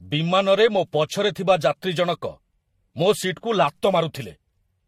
ବିମାନରେ ମୋ ପଛରେ ଥିବା ଯାତ୍ରୀ ଜଣକ ମୋ ସିଟ୍‌କୁ ଲାତ ମାରୁଥିଲେ